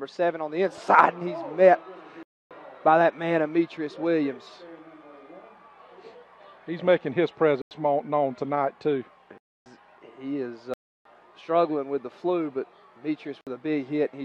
seven on the inside, and he's met by that man, Ametreius Williams. He's making his presence known tonight too. he is struggling with the flu, but Ametreius with a big hit. He's